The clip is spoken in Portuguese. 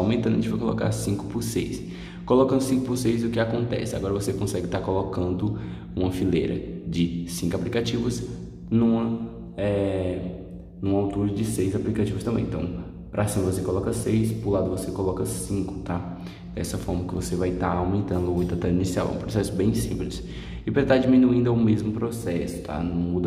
tá aumentando, a gente vai colocar 5x6. Colocando 5x6, o que acontece? Agora você consegue estar tá colocando uma fileira de 5 aplicativos numa é, numa altura de seis aplicativos também. Então, para cima você coloca seis, para o lado você coloca cinco, tá? Dessa forma que você vai estar tá aumentando o etapa inicial. É um processo bem simples. E para estar tá diminuindo é o mesmo processo, tá? Não muda